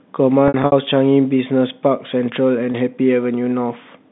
Command House Changi Business Park Central and Happy Avenue North